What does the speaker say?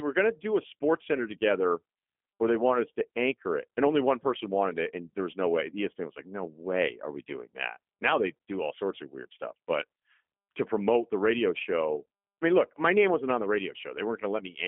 were going to do a Sports Center together where they wanted us to anchor it, and only one person wanted it, and there was no way. ESPN was like, "No way, are we doing that?" Now they do all sorts of weird stuff, but to promote the radio show, I mean, look, my name wasn't on the radio show. They weren't going to let me